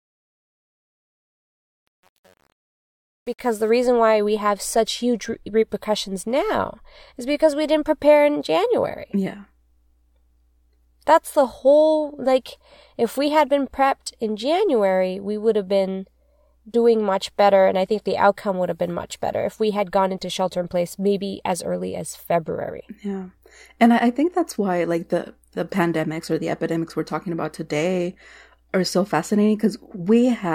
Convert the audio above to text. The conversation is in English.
have bigger economic repercussions because the reason why we have such huge re- repercussions now is because we didn't prepare in January. Yeah. That's the whole, like, if we had been prepped in January, we would have been doing much better. And I think the outcome would have been much better if we had gone into shelter in place maybe as early as February. Yeah. And I think that's why, like, the, the pandemics or the epidemics we're talking about today are so fascinating because we